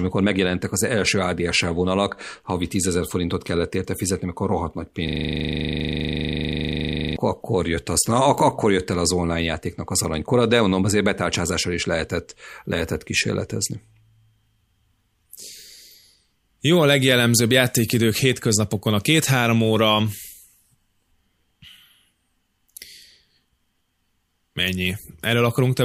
amikor megjelentek az első ADSL vonalak, havi tízezer forintot kellett érte fizetni, akkor rohadt nagy pénz akkor, akkor, jött az, na, ak- akkor jött el az online játéknak az aranykora, de mondom, azért betárcsázással is lehetett, lehetett kísérletezni. Jó, a legjellemzőbb játékidők hétköznapokon a két-három óra, Mennyi. Erről akarunk